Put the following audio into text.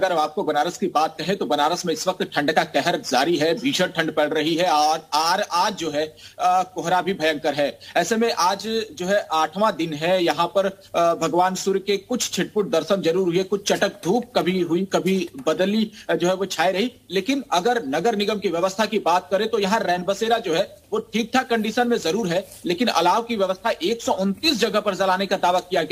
अगर आपको बनारस की बात कहें तो बनारस में इस वक्त ठंड का कहर जारी है भीषण ठंड पड़ रही है और आर आज जो है कोहरा भी भयंकर है ऐसे में आज जो है आठवां दिन है यहाँ पर भगवान सूर्य के कुछ छिटपुट दर्शन जरूर हुए कुछ चटक धूप कभी हुई कभी बदली जो है वो छाई रही लेकिन अगर नगर निगम की व्यवस्था की बात करें तो यहाँ रैन बसेरा जो है वो ठीक ठाक कंडीशन में जरूर है लेकिन अलाव की व्यवस्था एक जगह पर जलाने का दावा किया